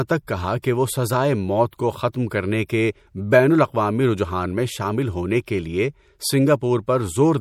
تک کہا کہ وہ سزائے موت کو ختم کرنے کے بین الاقوامی رجحان میں شامل ہونے کے لیے سنگاپور پر زور